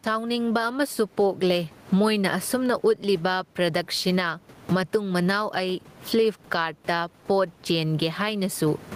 ꯁꯥꯎꯅꯤꯡꯕ ꯑꯃꯁꯨ ꯄꯣꯛꯂꯦ, ꯃꯣꯏꯅ ꯑꯁꯨꯝꯅ ꯎꯠꯂꯤꯕ ꯄ꯭ꯔꯗꯛꯁꯤꯅ ꯃꯇꯨꯡ ꯃꯅꯥꯎ ꯑꯩ ꯐ꯭ꯂꯤꯞꯀꯥꯔꯠꯇ ꯄꯣꯠ ꯆꯦꯟꯒꯦ ꯍꯥꯢꯅꯁꯨ